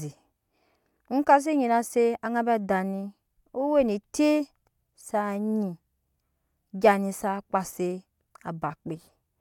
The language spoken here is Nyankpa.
eka si nyina se aŋa bi ada ni wo ne eti sa nyi egya ni saa kpa se abakpe